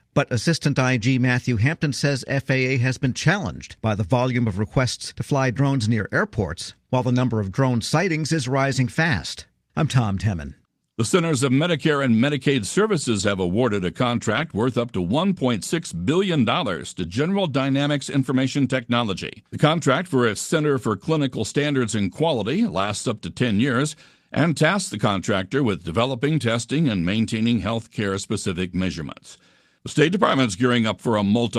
but Assistant IG Matthew Hampton says FAA has been challenged by the volume of requests to fly drones near airports, while the number of drone sightings is rising fast. I'm Tom Temin. The Centers of Medicare and Medicaid Services have awarded a contract worth up to $1.6 billion to General Dynamics Information Technology. The contract for its Center for Clinical Standards and Quality lasts up to 10 years and tasks the contractor with developing, testing, and maintaining healthcare specific measurements. The State Department is gearing up for a multi